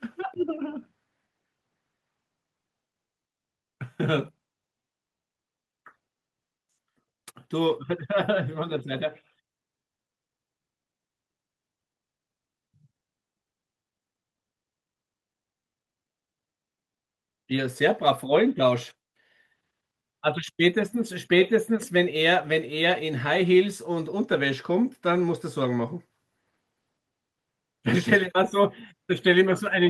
Du, von der Seite. Ja, sehr brav, Rollentausch. Also spätestens, spätestens, wenn er, wenn er in High Heels und Unterwäsche kommt, dann musst du Sorgen machen. Dann stelle ich mir so, dann stelle ich mir so einen